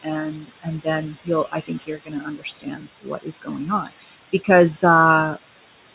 and and then you'll I think you're going to understand what is going on because uh